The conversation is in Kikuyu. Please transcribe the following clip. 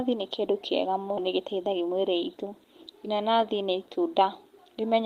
nĩ kĩndũ kĩega mũno nĩ gĩteithagia mĩĩrĩ itũ inanathi nĩ Utunda